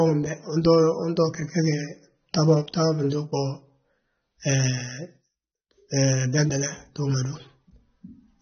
aboŋi be, unto. Unto ge geege bta ma bintuug bo bwéntele, ftuug ma dú